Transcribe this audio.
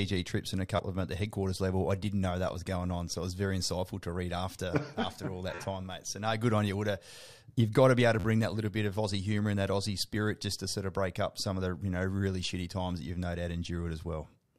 trips and a couple of them at the headquarters level, I didn't know that was going on. So it was very insightful to read after after all that time, mate. So no, good on you. Would you've got to be able to bring that little bit of Aussie humour and that Aussie spirit just to sort of break up some of the you know really shitty times that you've no doubt endured as well.